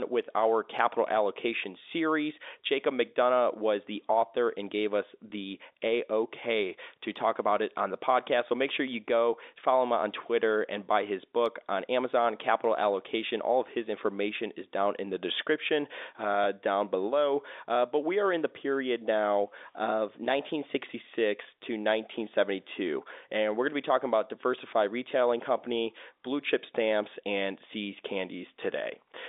with our capital allocation series. Jacob McDonough was the author and gave us the AOK to talk about it on the podcast. So make sure you go follow him on Twitter and buy his book on Amazon. Capital allocation. All of his information is down in the description uh, down below. Uh, but we are in the period now now of 1966 to 1972. And we're going to be talking about Diversified Retailing Company, Blue Chip Stamps, and See's Candies today.